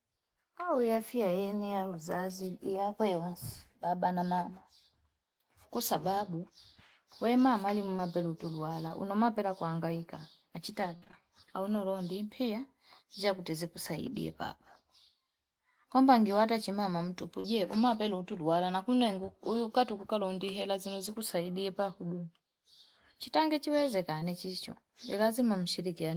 Awe afia heni ya uzazi, we wensi baba na mama. Kwa sababu we mama li mumabelu utuluwala, unomabela kwanga ika a chitata au nordimpi ya jako kutasidipo saidiye papa. Kwamba ngiwata chima mamtu pujie umabelu utuluwala na kunuengu uukatu kuka nondihe lazimo zikusaidiye pako dhumu. Chitange chirika zeka nechisho. Lazima mchirika